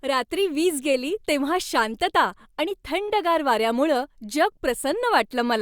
रात्री वीज गेली तेव्हा शांतता आणि थंडगार वाऱ्यामुळं जग प्रसन्न वाटलं मला.